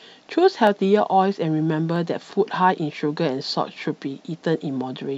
choose healthier oils and remember that food high in sugar and salt should be eaten in moderation